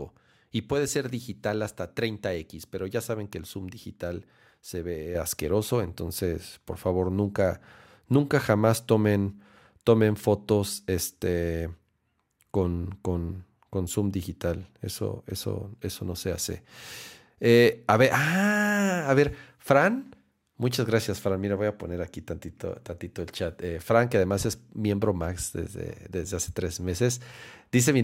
y puede ser digital hasta 30X, pero ya saben que el zoom digital se ve asqueroso, entonces por favor nunca, nunca jamás tomen, tomen fotos este, con, con, con zoom digital, eso, eso, eso no se hace. Eh, a ver, ah, a ver, Fran. Muchas gracias, Fran. Mira, voy a poner aquí tantito, tantito el chat. Eh, Fran, que además es miembro Max desde, desde hace tres meses, dice mi